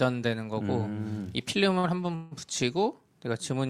와전되는 거고 음. 이 필름을 한번 붙이고 내가 지문